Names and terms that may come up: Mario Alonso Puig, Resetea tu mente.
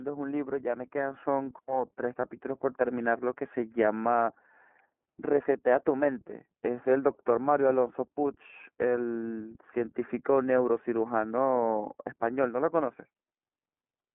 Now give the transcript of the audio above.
un libro, ya me quedan, son como tres capítulos por terminar, lo que se llama Resetea tu mente. Es del doctor Mario Alonso Puig, el científico neurocirujano español, ¿no lo conoces?